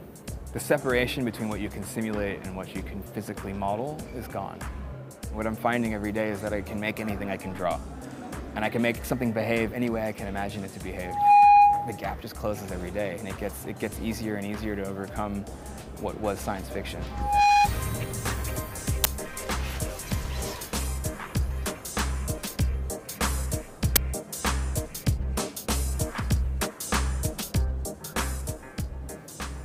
The separation between what you can simulate and what you can physically model is gone. What I'm finding every day is that I can make anything I can draw. And I can make something behave any way I can imagine it to behave. The gap just closes every day and it gets, it gets easier and easier to overcome what was science fiction.